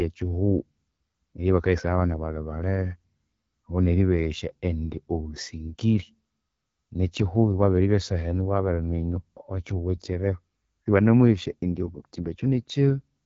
eyekyihugho. Eribya ibakaghesaya abana balerebalere, obo neribeghesya indi obusingiri nikyihugho, bwabiribya esaha enu ibwabiriminywa okwakyihugho ekyirihu. Ibanamweghesya indi ekyindu ekyu nikyibi.